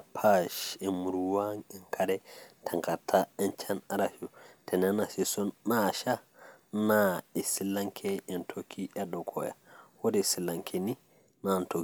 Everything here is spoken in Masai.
nitapaash emurua enkare te nkata enchan arashu tenana season naasha naa esilanke entoki edukuya, ore silankeni, naa